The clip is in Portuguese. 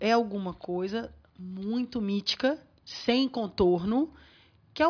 é alguma coisa muito mítica, sem contorno, que